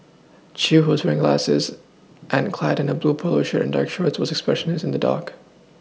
Chew who was wearing glasses and clad in a blue polo shirt and dark shorts was expressionless in the dock